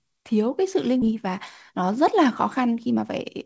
thiếu cái sự linh vi và nó rất là khó khăn khi mà phải